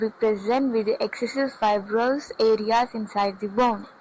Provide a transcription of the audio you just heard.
be present with excessive fibrous areas inside the bone.